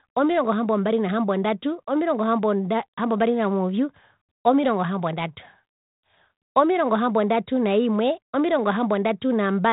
Omirongo hambombari nahambondatu. Omirongo hambombari namuvju. Omirongo hambondatu. Omirongo hambondatu naimwe. Omirongo hambondatu nambari.